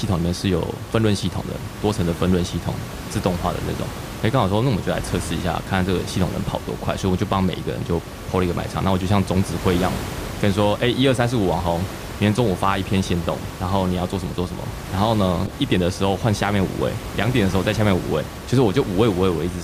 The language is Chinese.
统里面是有分论系统的多层的分论系统自动化的这种，哎，刚好说那我们就来测试一下，看这个系统能跑多快，所以我就帮每一个人就泡了一个奶茶，那我就像总指挥一样。跟你说，哎，一二三四五网红，明天中午发一篇行动，然后你要做什么做什么，然后呢，一点的时候换下面五位，两点的时候在下面五位，就是我就五位五位我一直